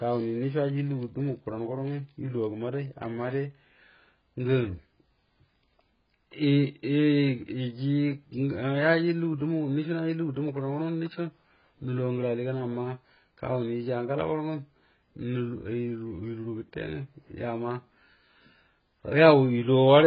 ndasho njilu gu dumu kuran goro yuluru mbədai ngə iji gaji lugu dumu kina ndusho naji mgu dumu kuran goro nuluwa ngu abigan amma kamuningə iji angala guro nga yana yan yuluwa